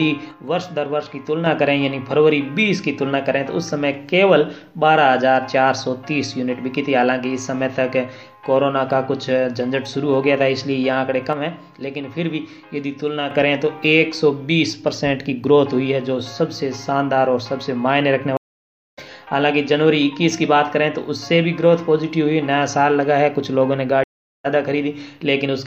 वर्ष दर वर्ष की तुलना करें यानी फरवरी 20 की तुलना करें तो उस समय केवल 12,430 यूनिट बिकी थी हालांकि इस समय तक कोरोना का कुछ झंझट शुरू हो गया था इसलिए ये आंकड़े कम हैं लेकिन फिर भी यदि तुलना करें तो 120 परसेंट की ग्रोथ हुई है जो सबसे शानदार और सबसे मायने रखने हालांकि जनवरी 21 की बात करें तो उससे भी ग्रोथ पॉजिटिव हुई नया साल लगा है कुछ लोगों ने गाड़ियां ज़्यादा खरीदी लेकिन उसके